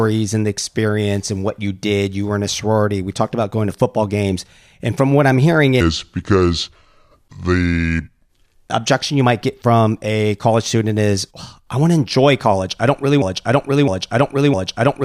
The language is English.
and the experience and what you did. You were in a sorority. We talked about going to football games. And from what I'm hearing is because the objection you might get from a college student is, I want to enjoy college. I don't really